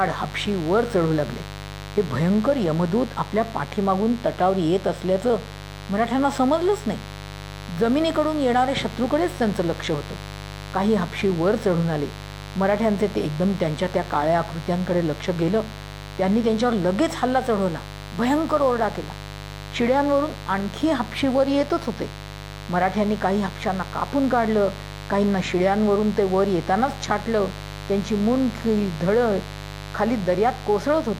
हापशी वर चढू लागले हे भयंकर यमदूत आपल्या पाठीमागून तटावर येत असल्याचं मराठ्यांना समजलंच नाही जमिनीकडून येणाऱ्या शत्रूकडेच त्यांचं लक्ष होतं काही हापशी वर चढून आले मराठ्यांचे ते एकदम त्यांच्या त्या काळ्या आकृत्यांकडे लक्ष गेलं त्यांनी त्यांच्यावर लगेच हल्ला चढवला भयंकर ओरडा केला शिड्यांवरून आणखी हापशीवर येतच होते मराठ्यांनी काही हापशांना कापून काढलं काहींना शिड्यांवरून ते वर येतानाच छाटलं त्यांची मुंडकी धड खाली दर्यात कोसळत होती